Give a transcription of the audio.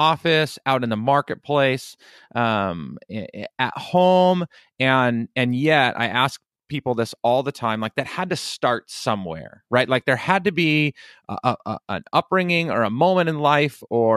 office, out in the marketplace, um, at home, and and yet I ask people this all the time like that had to start somewhere right like there had to be a, a, an upbringing or a moment in life or